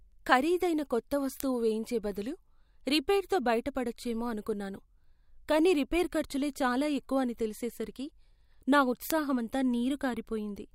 ఖరీదైన కొత్త వస్తువు వేయించే బదులు రిపేర్తో బయటడవచ్చేమో అనుకున్నాను, కానీ రిపేర్ ఖర్చులే చాలా ఎక్కువ అని తెలిసేసరికి నా ఉత్సాహం అంతా నీరు కారిపోయింది.